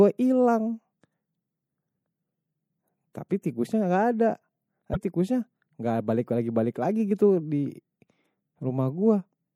gue hilang, tapi, tikusnya gak ada, tikusnya gak balik-balik lagi gitu di rumah gue